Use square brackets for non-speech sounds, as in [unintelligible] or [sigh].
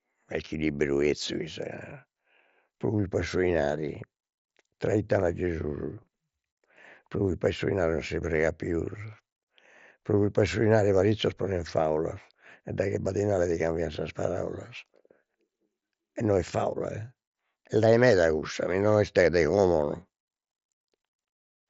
carchi libberu 'ezzu [unintelligible] pro culpa 'e su 'inari trait'an a Gesùs pro culpa 'e su 'inari, non si pregat pius pro culpa 'e su 'inari parizzos ponen faulas, e daghi b'at dinari li cambian sas paraulas e no est faula e est dai meda cussa mi no est Deus como